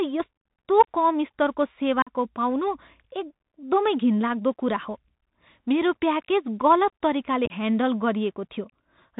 यस्तो कम स्तरको सेवाको पाउनु एकदमै घिनलाग्दो कुरा हो। मेरो प्याकेज गलत तरिकाले ह्यान्डल गरिएको थियो,